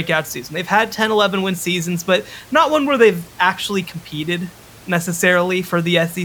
breakout season. They've had 10, 11 win seasons, but not one where they've actually competed necessarily for the SEC